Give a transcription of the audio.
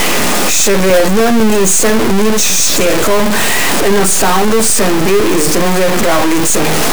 Še vedno nisem nič štekal, enostavno sem bil iz druge pravljice.